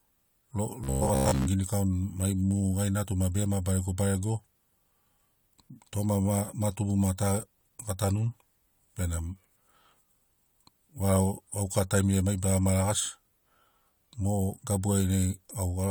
Lo- logo ga tanuginikauni ma- mu gai natuma begema baregobarego toma va ma natuma ga tanuni benamo varau gauka taimiriai mai bagama ragasi mo gabuai dainai au